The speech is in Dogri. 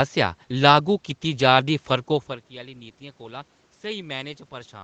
आसेआ लागू कीती जा दी फर्कोफर्की आह्‌ली नीतियें कोला स्हेई मैह्‌नें च परेशान आं।